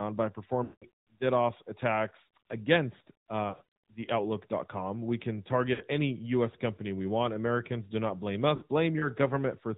on by performing DDoS attacks against uh, theoutlook.com. We can target any U.S. company we want. Americans, do not blame us. Blame your government for